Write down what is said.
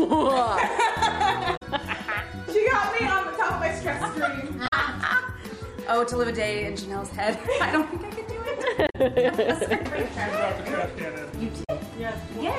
she got me on the top of my stress stream. oh, to live a day in Janelle's head. I don't think I could do it. you did? Yes. Yay,